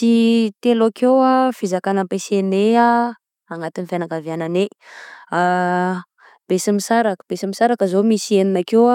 Misy telo akeo ny fizakana ampesanay anatin'ny fianakavignanay Besimisaraka, Besimisaraka zô misy enina akeo